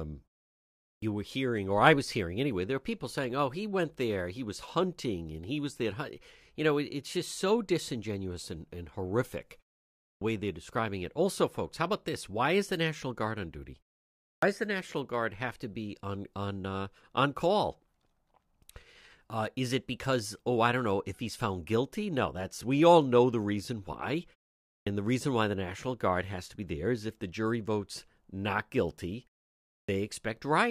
you were hearing, or I was hearing anyway, there are people saying, oh, he went there, he was hunting, and he was there. You know, it, it's just so disingenuous and, and horrific the way they're describing it. Also, folks, how about this? Why is the National Guard on duty? Why does the National Guard have to be on on uh, on call? Uh, is it because oh I don't know if he's found guilty? No, that's we all know the reason why. And the reason why the National Guard has to be there is if the jury votes not guilty, they expect rioting